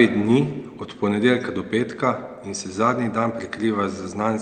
pet dni, od ponedeljka do petka, in se zadnji dan prekriva z